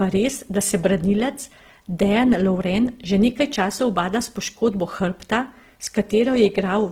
pa res, da se branilec Dejan Lovren že nekaj časa ubada s poškodbo hrbta, s katero je igral